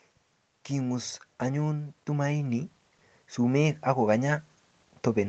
Kingus anyun Tumaini sumek akokanya toben